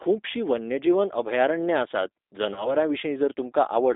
खुबशीं वन्यजीव अभयारण्यां आसात, जनावरां विशीं जर तुमकां आवड